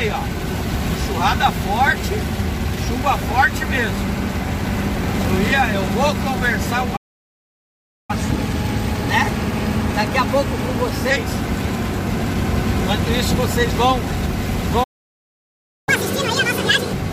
aí, ó. Churrada forte, chuva forte mesmo. Eu, ia, eu vou conversar o assunto, né? Daqui a pouco com vocês. Enquanto isso, vocês vão, vão assistindo aí a nossa viagem